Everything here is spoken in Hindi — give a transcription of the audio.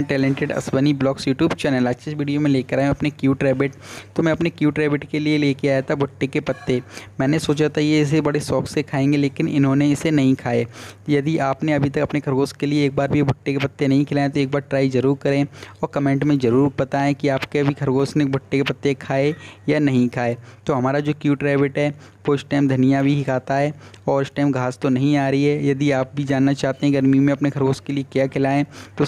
talented Ashwani vlogs YouTube channel आज इस वीडियो में लेकर आए अपने क्यूट रैबिट तो मैं अपने क्यूट रैबिट के लिए लेके आया था भुट्टे के पत्ते मैंने सोचा था ये इसे बड़े शौक से खाएंगे लेकिन इन्होंने इसे नहीं खाए यदि आपने अभी तक अपने खरगोश के लिए एक बार भी भुट्टे के पत्ते नहीं खिलाएँ तो एक बार ट्राई ज़रूर करें और कमेंट में ज़रूर बताएँ कि आपके अभी खरगोश ने भुट्टे के पत्ते खाए या नहीं खाए तो हमारा जो क्यूट रैबिट है वो इस टाइम धनिया भी ही खाता है और उस टाइम घास तो नहीं आ रही है यदि आप भी जानना चाहते हैं गर्मी में अपने खरगोश के लिए क्या खिलाएँ तो